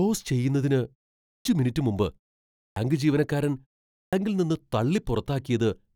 close ചെയ്യുന്നതിന് minute മുമ്പ് bank ജീവനക്കാരൻ ബാങ്കിൽ നിന്ന് തള്ളി പുറത്താക്കിയത്